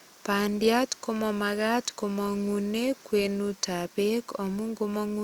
Bandiat ko mamagat komang'une kwenutab beek amu ngomang'une